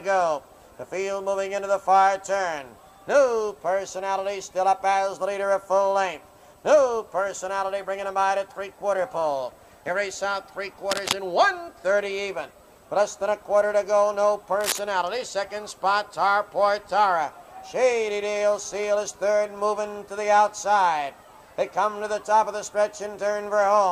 go. The field moving into the far turn. New personality still up as the leader of full length. New personality bringing him by to three-quarter pole. He race out three quarters in 130 even. Less than a quarter to go, no personality. Second spot, Tarport Tara. Shady Dale Seal is third, moving to the outside. They come to the top of the stretch and turn for home.